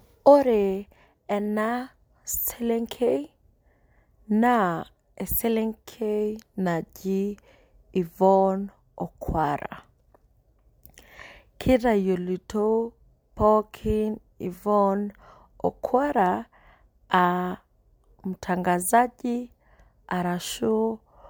Ore ena selenkei, naa eselenkei naji Ivyuone Okuara. Kitayioloito pookin yvonne Okuara, ah mtangazaji arashu